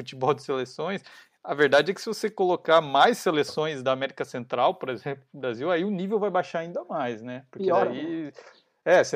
futebol de seleções. A verdade é que se você colocar mais seleções da América Central, por exemplo, Brasil, aí o nível vai baixar ainda mais, né? Porque Pior, daí é, você,